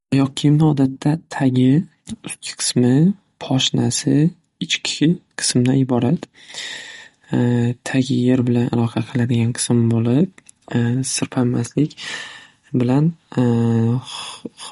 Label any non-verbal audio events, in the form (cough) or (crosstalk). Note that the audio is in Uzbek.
Oyoq kiyimni odatda tagi, ustki qismi, poshnasi ichki qismdan iborat. (hesitation) Tagi yer bilan aloqa qiladigan qism bo'lib (hesitation) sirpanmaslik bilan (hesitation) h-